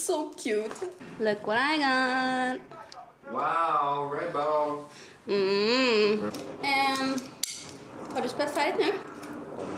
so cute. Look what I got. Wow, rainbow. Mm. Um, har du spett färdigt nu?